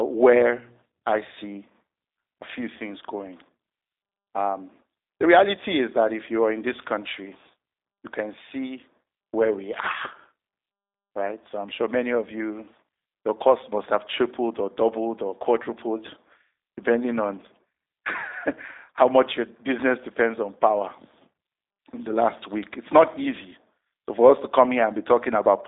where I see a few things going. Um, the reality is that if you are in this country, you can see where we are, right? So I'm sure many of you, your costs must have tripled or doubled or quadrupled, depending on how much your business depends on power in the last week. It's not easy so for us to come here and be talking about